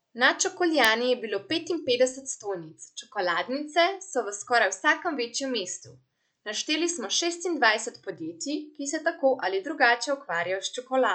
Na Čokoljani je bilo petinpetdeset stojnic, čokoladnice so v skoraj vsakem večjem mestu, našteli smo šestindvajset podjetij, ki se tako ali drugače ukvarjajo s čokolado